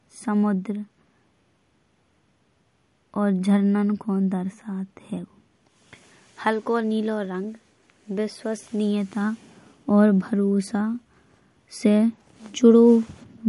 समुद्र और झरनन को दर्शत है। हलको नीला रंग विश्वासनीयता और भरोसा से छूरो